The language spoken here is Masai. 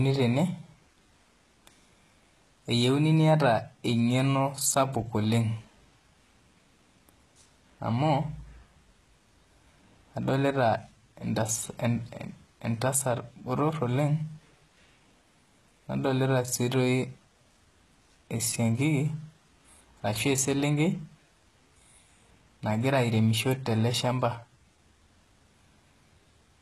tene eyieuni niata engeno sapuk oleng amu adolta entasat botor oleng nadolta si esiankiki ashu eselenkei navira aremisho teleshamba